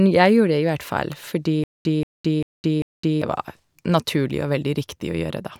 jeg gjorde det i hvert fall fordi det var naturlig og veldig riktig å gjøre da.